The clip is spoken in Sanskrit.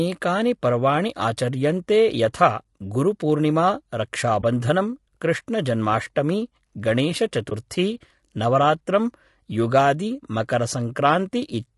अनेकानि पर्वाणि आचर्यन्ते यथा गुरुपूर्णिमा रक्षाबन्धनं कृष्णजन्माष्टमी गणेशचतुर्थी नवरात्रं युगादि मकरसङ्क्रान्ति